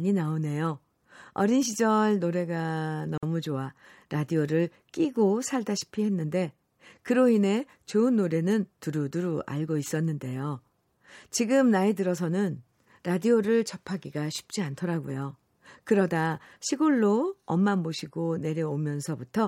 나오네요. 어린 시절 노래가 너무 좋아 라디오를 끼고 살다시피 했는데 그로 인해 좋은 노래는 두루두루 알고 있었는데요. 지금 나이 들어서는 라디오를 접하기가 쉽지 않더라고요. 그러다 시골로 엄마 모시고 내려오면서부터